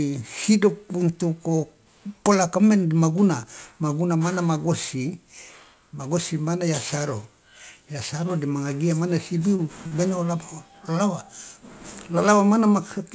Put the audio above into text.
hidup untuk o pola ka dema guna maguna mana ma gosi ma gosi mane ya saro ya saro de manga gia mane ya si biu mane o lalawa lalawa mana ma